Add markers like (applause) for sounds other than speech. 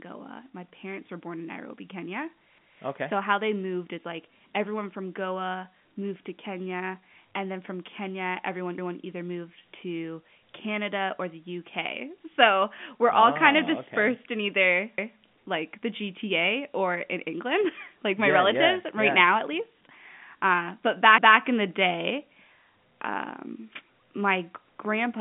Goa. My parents were born in Nairobi, Kenya. Okay. So how they moved is like everyone from Goa moved to Kenya, and then from Kenya, everyone either moved to Canada or the UK. So we're all oh, kind of oh, dispersed okay. in either like the GTA or in England, (laughs) like my yeah, relatives yeah, right yeah. now at least. Uh, but back in the day, um, my grandpa